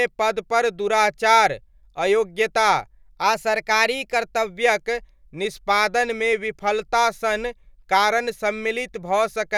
पदपर दुराचार, अयोग्यता, या सरकारी कर्तव्यक निष्पादनमे विफलता सन कारण सम्मिलित भऽ